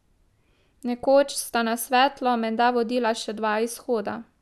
Nekoč sta na svetlo menda vodila še dva izhoda.